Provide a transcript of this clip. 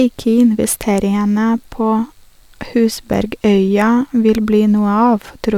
ikke investeringene på Husbergøya vil bli noe av,